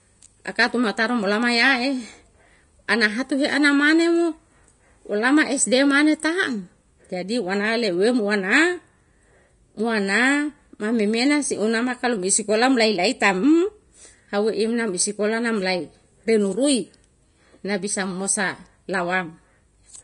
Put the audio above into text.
Akatumataru mulamai aeh anahatu huanamane mu ulama esde mane taem jadi wanale weum wana, wana mamena si unama kalu misikola laelae taem haum ina misikola namlae renurui nabisa mosa lawama.